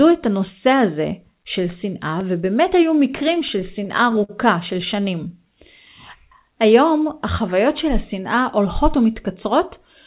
את הנושא הזה של שנאה, ובאמת היו מקרים של שנאה ארוכה, של שנים. היום החוויות של השנאה הולכות ומתקצרות,